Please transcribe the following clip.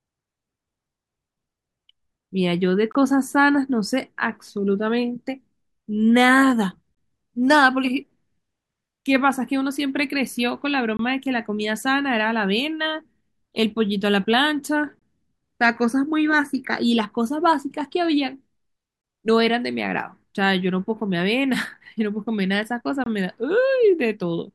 Mira, yo de cosas sanas no sé absolutamente nada. Nada, porque ¿qué pasa? Es que uno siempre creció con la broma de que la comida sana era la avena, el pollito a la plancha, o sea, cosas muy básicas. Y las cosas básicas que habían no eran de mi agrado. O sea, yo no puedo comer avena, yo no puedo comer nada de esas cosas, me da, uy, de todo.